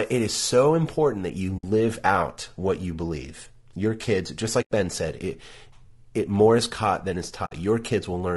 it is so important that you live out what you believe your kids, just like Ben said, it it more is caught than is taught. Your kids will learn